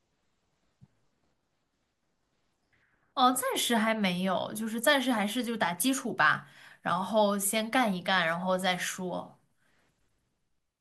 哦，暂时还没有，就是暂时还是就打基础吧，然后先干一干，然后再说。